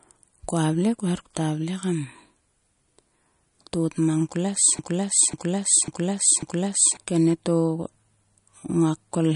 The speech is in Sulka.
Koa vle, kher ktua vle kam tot mang klues. Kenieto nguak kol